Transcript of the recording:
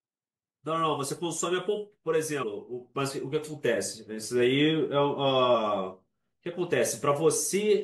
não, não, você consome, a pou- por exemplo, o, mas o que acontece? Isso aí é o ó, o que acontece? Para você